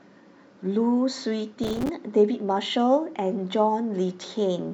Lu Suitin David Marshall and John Le Cain